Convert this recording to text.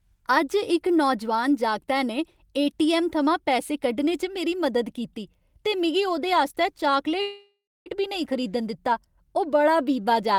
अज्ज इक नौजोआन जागतै ने ए.टी.ऐम्म. थमां पैसे कड्ढने च मेरी मदद कीती ते मिगी ओह्दे आस्तै चॉकलेट बी नेईं खरीदन दित्ता। ओह् बड़ा बीबा